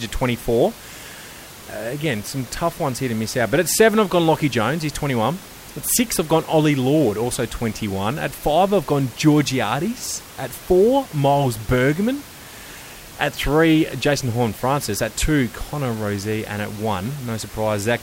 of 24. Uh, again, some tough ones here to miss out. But at seven, I've gone Lachie Jones. He's 21. At six, I've gone Ollie Lord, also 21. At five, I've gone Georgiades. At four, Miles Bergman. At three, Jason Horne-Francis. At two, Connor Rozee. And at one, no surprise, Zak